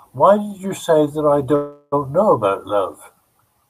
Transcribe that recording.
why did you say that I don't know about love?"